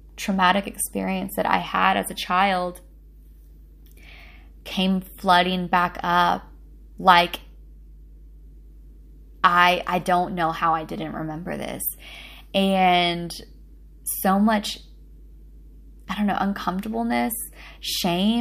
traumatic experience that I had as a child came flooding back up like I I don't know how I didn't remember this. And so much I don't know, uncomfortableness, shame,